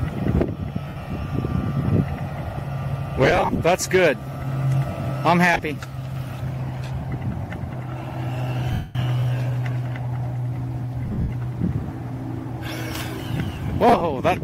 Well, that's good. I'm happy. Whoa, that